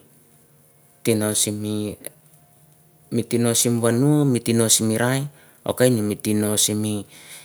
tinoh sim mi vanuh, mi tinoh sim mi raih, ok mi tinoh